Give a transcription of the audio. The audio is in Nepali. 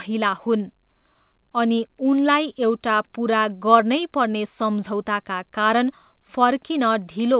महिला हुन् अनि उनलाई एउटा पुरा गर्नै पर्ने सम्झौताका कारण फर्किन ढिलो